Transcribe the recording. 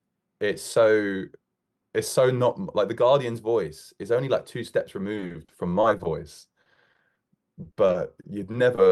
it's so it's so not like the guardian's voice is only like two steps removed from my voice but you'd never